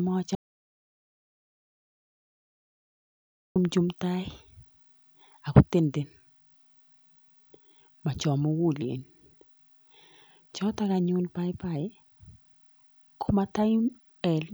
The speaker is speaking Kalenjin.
achome chumchum tai ako tenten ,ma cho mugulen. Chotok anyun paipai komatam